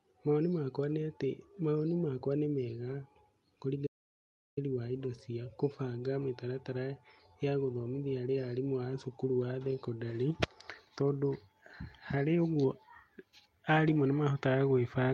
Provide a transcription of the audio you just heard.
Mawoni makwa nĩ atĩ mawoni makwa nĩ mega, kũringana ũhuthiri wa indo cia kũbanga mĩtaratara ya gũthomithia arimũ a thukuru wa thekondarĩ. Tondũ harĩ ũguo arimũ nĩ mahotaga gwĩbanga